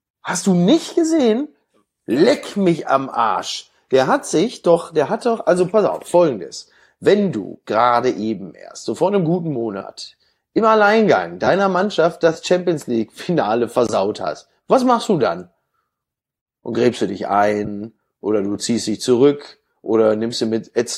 Hast du nicht gesehen? Leck mich am Arsch. Der hat sich doch, der hat doch, also pass auf, folgendes. Wenn du gerade eben erst, so vor einem guten Monat, im Alleingang deiner Mannschaft das Champions League Finale versaut hast, was machst du dann? Und gräbst du dich ein oder du ziehst dich zurück oder nimmst du mit Ed